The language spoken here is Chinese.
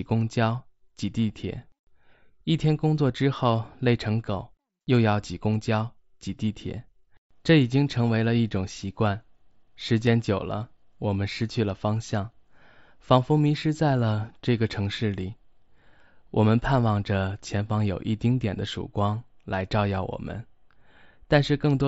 公交、挤地铁。一天工作之后累成狗，又要挤公交、挤地铁，这已经成为了一种习惯。时间久了，我们失去了方向。仿佛迷失在了这个城市里，我们盼望着前方有一丁点的曙光来照耀我们，但是更多